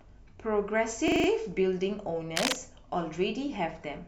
progressive building owners already have them